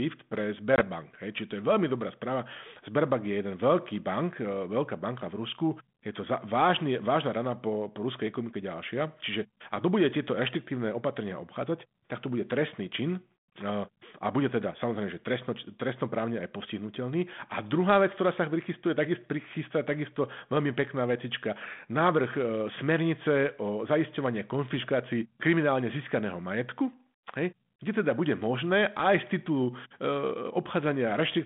SWIFT pre Sberbank. Hej, čiže to je veľmi dobrá správa. Sberbank je jeden veľký bank, e, veľká banka v Rusku. Je to za, vážny, vážna rana po, po ruskej ekonomike ďalšia. Čiže ak to bude tieto reštriktívne opatrenia obchádzať, tak to bude trestný čin a bude teda samozrejme, že trestno, trestnoprávne aj postihnutelný. A druhá vec, ktorá sa prichystuje, takisto, prichystá takisto veľmi pekná vecička. Návrh e, smernice o zaisťovanie konfiškácií kriminálne získaného majetku. Hej? kde teda bude možné aj z titulu e, obchádzania reštriktívnych